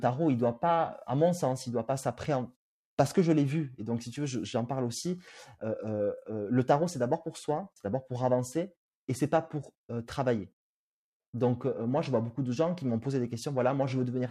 tarot, il doit pas, à mon sens, il doit pas s'appréhender. Parce que je l'ai vu, et donc si tu veux, j'en parle aussi. le tarot, c'est d'abord pour soi, c'est d'abord pour avancer, et c'est pas pour travailler. Donc moi, je vois beaucoup de gens qui m'ont posé des questions. Voilà, moi, je veux devenir